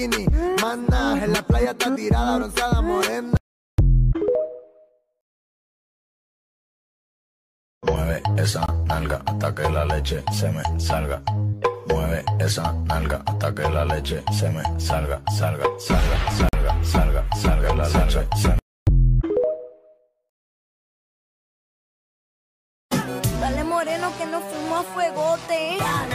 guini. en la playa está tirada bronzada morena Mueve esa nalga hasta que la leche se me salga. Mueve esa nalga hasta que la leche se me salga, salga, salga, salga, salga, salga la leche. Dale moreno que no fuma a fuegote. Dale